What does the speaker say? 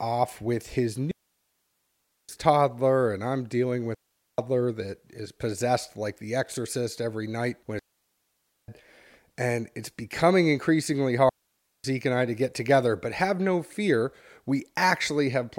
off with his his toddler, and I'm dealing with toddler that is possessed like the exorcist every night when And it's becoming increasingly hard Zeke and I to get together, but have no fear. We actually have